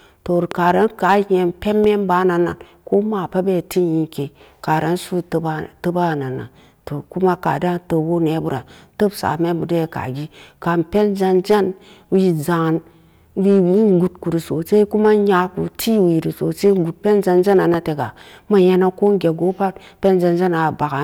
to karan ka'an nye pen membanan nan ko mapat be ti nyeke karan su'u teb- tebanan nan to kuma kade'an teb woo neeburan teb saa membu dena kagi kam penzan-zan wii za'an wii gutkuri sosai kuma nyaku tiiweri sosai ngut penzan-zanan-natega manyenan ko nget goo pat penzan-zanan abagan